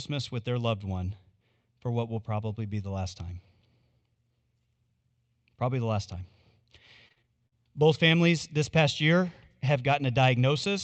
Christmas with their loved one for what will probably be the last time. Probably the last time. Both families this past year have gotten a diagnosis